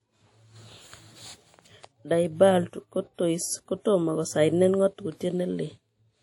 Thibault Courtois kotomo kosainen ngotutyet neleel,